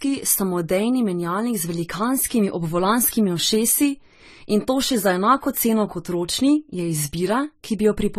samodejni menjalnik z velikanskimi obvolanskimi ušesi, in to še za enako ceno kot ročni, je izbira, ki bi jo